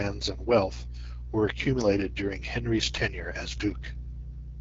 lands and wealth were accumulated during Henry's tenure as Duke.